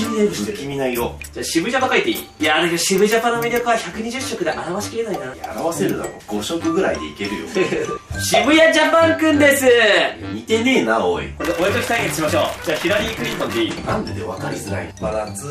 味な色して不気味な色じゃあ渋ジャパ書いていいいやだけど渋ジャパの魅力は120色で表しきれないな表せるだろ5色ぐらいでいけるよ 渋谷ジャパンくんです似てねえなおいこれでおし描き対決しましょうじゃあヒラリー・クリントンでいいなんでで分かりづらいまあ夏